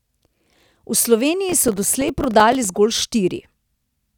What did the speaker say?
V Sloveniji so doslej prodali zgolj štiri.